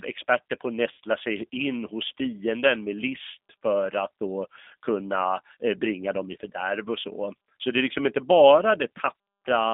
experter på att nästla sig in hos fienden med list för att då kunna eh, bringa dem i fördärv och så. Så det är liksom inte bara det tapp